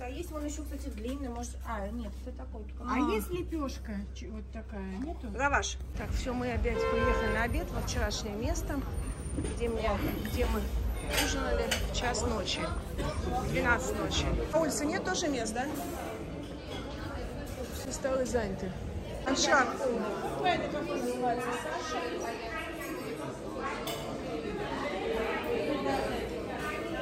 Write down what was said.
А есть вон еще, кстати, длинный, может... А, нет, это такой. Только... А, а есть лепешка вот такая, нету? Лаваш. Так, все, мы опять приехали на обед во вчерашнее место, где, меня, где мы ужинали в час ночи, 12 ночи. На улице нет тоже мест, да? Все столы заняты. Аншар.